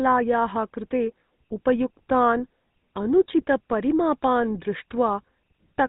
कृते उपयुक्तान् अनुचितपरिमापान् दृष्ट्वा